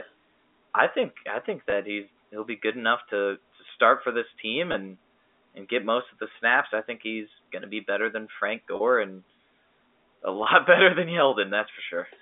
I think I think that he's he'll be good enough to to start for this team and and get most of the snaps. I think he's going to be better than Frank Gore and a lot better than Yeldon, that's for sure.